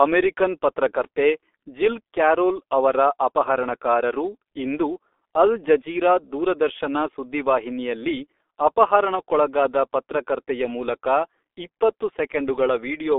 American ಪತ್ರಕರ್ತೆ Jill Carroll ಅವರ ಅಪಹರಣಕಾರರು ಇಂದು ಅಲ್ ಜಜೀರಾ ದೂರದರ್ಶನ ಸುದ್ದಿ ವಾಹಿನಿಯಲ್ಲಿ ಅಪಹರಣಕ್ಕೊಳಗಾದ ಪತ್ರಕರ್ತೆಯ ಮೂಲಕ ಇಪ್ಪತ್ತು ಸೆಕೆಂಡುಗಳ ವೀಡಿಯೊವನ್ನು